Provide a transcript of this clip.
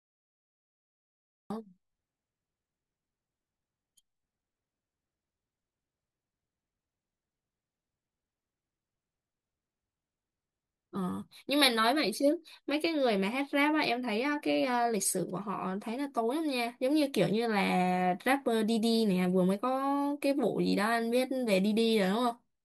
đúng ờ. nhưng mà nói vậy chứ mấy cái người mà hát rap á em thấy á, cái ờ, lịch sử của họ thấy là tối lắm nha giống như kiểu như là rapper Diddy này à, vừa mới có cái vụ gì đó anh biết về Diddy rồi đúng không